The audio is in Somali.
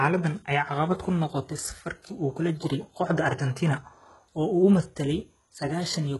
Xaaladdan ayaa caqabad ku noqotay safarkii uu kula jiray kooxda Argentina, oo uu matalay sagashan iyo